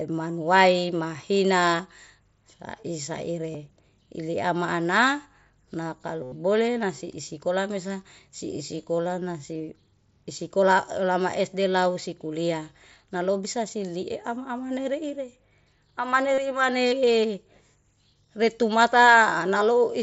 manuai, mahina, lai saire. Ile ama ana nakalu bole na isikola mesa, seisikola nasi isikola lama esde lauw sikuliah, nalo bisa silie ama-amane reire. Amani rei maneee retumata nalo